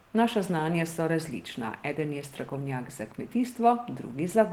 Naša znanja so različna, eden je strokovnjak za kmetijstvo, drugi za